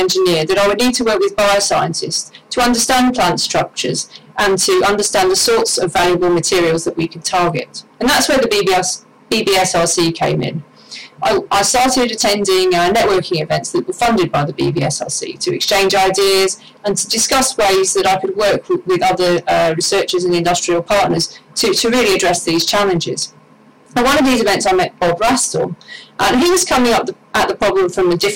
engineer that I would need to work with bioscientists to understand plant structures and to understand the sorts of valuable materials that we could target. And that's where the BBS, BBSRC came in. I, I started attending uh, networking events that were funded by the BBSRC to exchange ideas and to discuss ways that I could work with other uh, researchers and industrial partners to, to really address these challenges. At one of these events I met Bob Rastall and he was coming up the, at the problem from a different